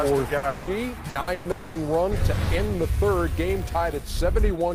for three, 9 nothing run to end the third. Game tied at 71